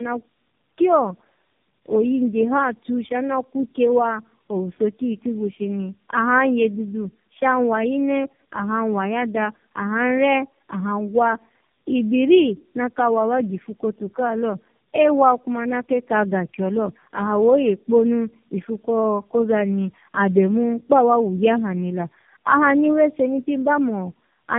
na kyo oyingye ha tu shama kwukye wa owuso kiyitigwu shini ahan ye dudu, an wayine, ahan wa yada, an re ahan gwa ibiri na pa wasa gifu kotu kaha lo ewa kuma na kar ka gakyo lo aha woye kponu ifu ko-koza ni ademu kpawawu yaha ni la aha ni wese ni pini ba mo-anu